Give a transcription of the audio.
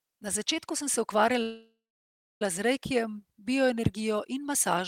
Na začetku sem se ukvarjala z reikijem, bioenergijo in masažo